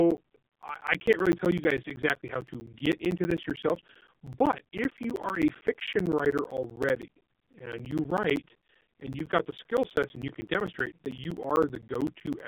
I, I can't really tell you guys exactly how to get into this yourselves. But if you are a fiction writer already and you write and you've got the skill sets and you can demonstrate that you are the go-to